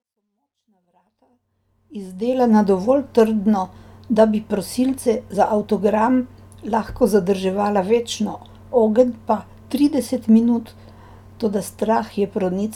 so močna vrata, izdelana dovolj trdno, da bi prosilce za avtogram lahko zadrževala večno, ogenj pa trideset minut, toda strah je pronical